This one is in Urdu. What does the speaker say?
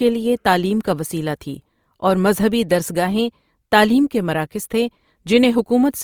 کے لیے تعلیم کا وسیلہ تھی اور مذہبی درسگاہیں، تعلیم کے مراکز تھے جنہیں حکومت